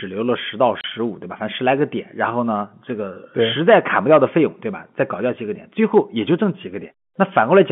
留了十到十五，对吧？反正十来个点，然后呢，这个实在砍不掉的费用，对吧？再搞掉几个点，最后也就挣几个点。那反过来